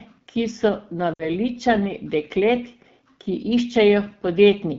ki so naveličani deklet, ki iščejo podjetnike.